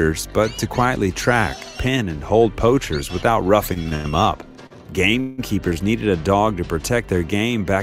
but to quietly track, pin, and hold poachers without roughing them up. Gamekeepers needed a dog to protect their game back